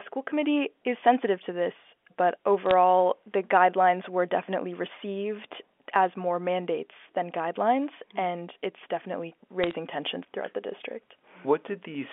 school committee is sensitive to this, but overall, the guidelines were definitely received as more mandates than guidelines, mm. and it's definitely raising tensions throughout the district. What did these